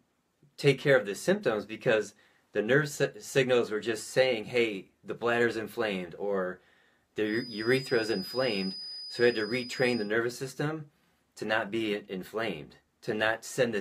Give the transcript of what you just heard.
take care of the symptoms because the nerve signals were just saying, hey, the bladder's inflamed or the u- urethra is inflamed. So I had to retrain the nervous system to not be inflamed, to not send a